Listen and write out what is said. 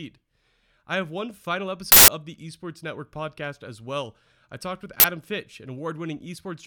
feed. I have one final episode of the Esports Network podcast as well. I talked with Adam Fitch, an award winning esports